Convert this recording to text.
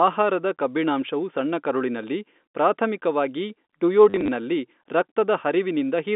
ಆಹಾರದ ಕಬ್ಬಿಣಾಂಶವು ಸಣ್ಣ ಕರುಳಿನಲ್ಲಿ, ಪ್ರಾಥಮಿಕವಾಗಿ ಡುಯೋಡಿನಮ್ನಲ್ಲಿ ರಕ್ತದ ಹರಿವಿನಿಂದ